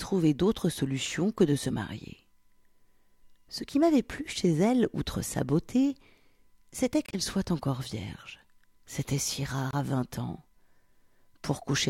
trouvé d'autre solution que de se marier. Ce qui m'avait plu chez elle, outre sa beauté, c'était qu'elle soit encore vierge. C'était si rare à vingt ans. Pour coucher